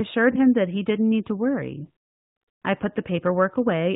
assured him that he didn't need to worry. I put the paperwork away